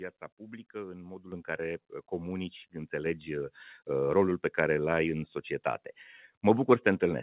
viața publică, în modul în care comunici și înțelegi rolul pe care îl ai în societate. Mă bucur să te întâlnesc!